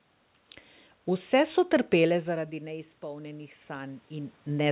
Vse so trpele zaradi neizpolnjenih sanj in